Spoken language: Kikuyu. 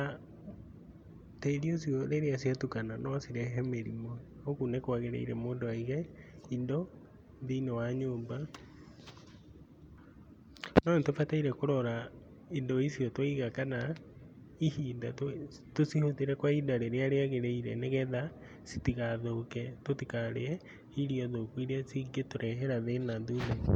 tĩri ũcio rĩrĩa ciatukana no cirehe mĩrimu. Ũguo nĩkwagĩrĩire mũndũ aige indo thĩini wa nyũmba. No nĩtũbataire kũrora indo icio twaiga kana tucihũthĩre kwa ihinda rĩrĩa rĩagĩrĩire ni getha citigathũke tũtikarĩe irio thũku iria cingĩtũrehera thĩna thutha-inĩ.